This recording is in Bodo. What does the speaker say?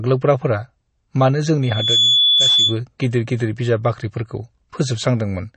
गाग्लोबग्राफोरा मानो जोंनि हादोरनि गासिबो गिदिर-गिदिर बिजाब बाख्रिफोरखौ फोजोबस्रांदोंमोन,